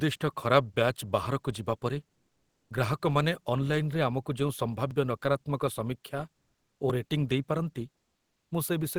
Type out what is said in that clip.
ନିର୍ଦ୍ଦିଷ୍ଟ ଖରାପ ବ୍ୟାଚ୍ ବାହାରକୁ ଯିବା ପରେ ଗ୍ରାହକମାନେ ଅନ୍‌ଲାଇନ୍‌‌ରେ ଆମକୁ ଯେଉଁ ସମ୍ଭାବ୍ୟ ନକାରାତ୍ମକ ସମୀକ୍ଷା ଓ ରେଟିଂ ଦେଇପାରନ୍ତି, ମୁଁ ସେ ବିଷୟରେ